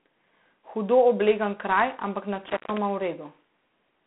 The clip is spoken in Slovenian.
Hudo oblegan kraj, ampak načeloma v redu.